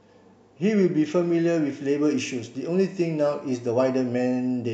he will be familiar with labour issues the only thing now is the wider mandate